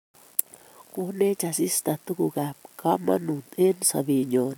Konech asista tuguk kab kamanut eng sobe nyo